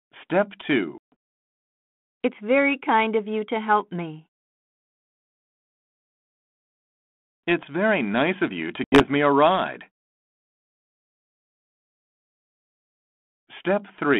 Step 2. It's very kind of you to help me. It's very nice of you to give me a ride. Step 3